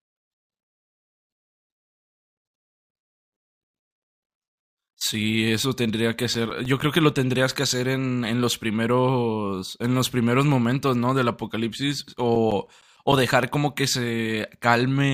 Sí, eso tendría que ser. Yo creo que lo tendrías que hacer en, en los primeros, en los primeros momentos, ¿no? Del apocalipsis. O, o dejar como que se calme